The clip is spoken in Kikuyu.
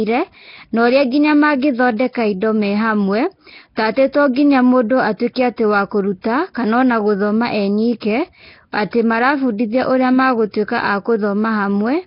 na ũrĩa nginya mangĩthondeka indo me hamwe, ta atĩ to nginya mũndũ atuĩke atĩ wa kũruta, kana ona gũthoma e nyike, atĩ marabundithio ũrĩa magũtuĩka a gũthoma hamwe,